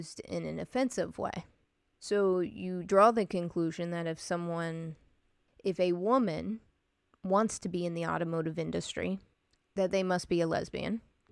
in an offensive way. So you draw the conclusion that if someone, if a woman wants to be in the automotive industry, that they must be a lesbian.